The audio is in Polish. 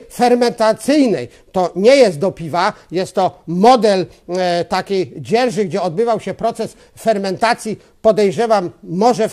fermentacyjnej to nie jest do piwa, jest to model e, takiej dzierży, gdzie odbywał się proces fermentacji podejrzewam, może